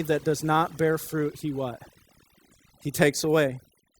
that does not bear fruit, he what? He takes away.